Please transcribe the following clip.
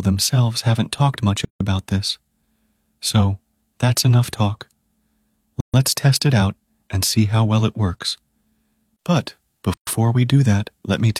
themselves haven't talked much about this. So, that's enough talk. Let's test it out and see how well it works. But before we do that, let me